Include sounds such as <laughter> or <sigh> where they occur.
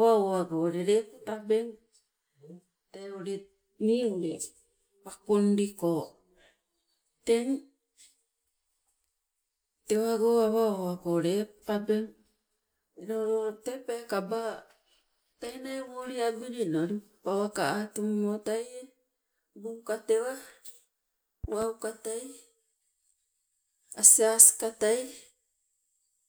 awa owago o ule lepo tabeng tee ule nii ule pakungdiko. Teng tewago awa owago lepo tabeng, elo loo tee <noise> peekaba okopo tei woliabili noli pawaka atummo teie, buuka tewa, wauka tei, asi asika tei